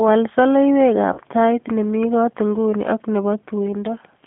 Wal soloiwetab tait nemi kot nguni ak nebo tuindo